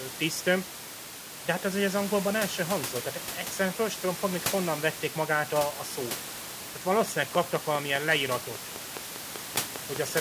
tiszt, de hát azért az angolban el sem hangzott. Tehát egyszerűen föl tudom fogni, hogy honnan vették magát a, a szót. Tehát valószínűleg kaptak valamilyen leíratot hogy a